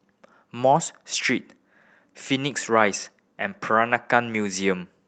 Mos Street Phoenix Rise and Peranakan Museum